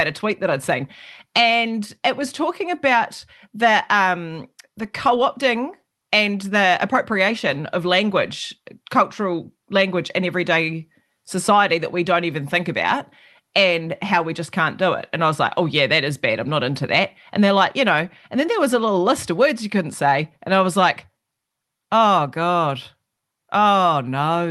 a tweet that I'd seen, and it was talking about the um, the co-opting and the appropriation of language, cultural language, and everyday society that we don't even think about, and how we just can't do it. And I was like, oh yeah, that is bad. I'm not into that. And they're like, you know, and then there was a little list of words you couldn't say, and I was like, oh god, oh no.